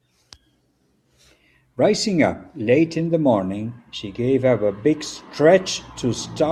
Rising up late in the morning she gave a big stretch to start